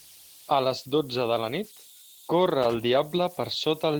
A les dotze de la nit, corre el diable per sota el